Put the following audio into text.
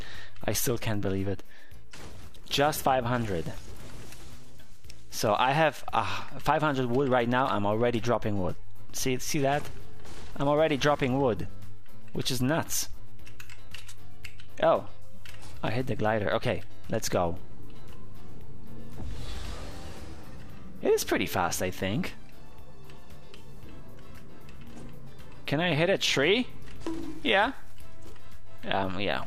I still can't believe it. Just 500. So I have uh, 500 wood right now, I'm already dropping wood. See, see that? I'm already dropping wood, which is nuts. Oh, I hit the glider. Okay, let's go. It is pretty fast, I think. Can I hit a tree? Yeah. Um, yeah,